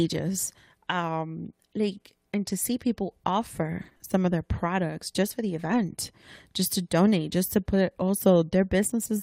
ages. Um, like and to see people offer some of their products just for the event, just to donate, just to put also their businesses